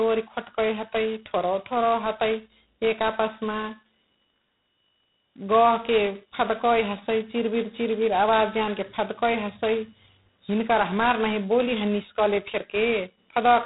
खोकटै हतै, थोरवा थोरवा खोकटै हतै एक आपस मा गह के फदकइ हसइ चिरबिर चिरबिर आवज यन के फदकइ हसइ । हिनिकर हमार नहिय बोली हैने निस्कले फेरके फदक